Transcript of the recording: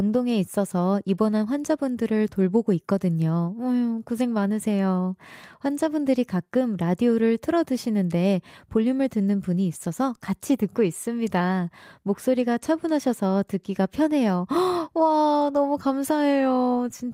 병동에 있어서 입원한 환자분들을 돌보고 있거든요. 어휴, 고생 많으세요. 환자분들이 가끔 라디오를 틀어드시는데 볼륨을 듣는 분이 있어서 같이 듣고 있습니다. 목소리가 차분하셔서 듣기가 편해요. 와, 너무 감사해요.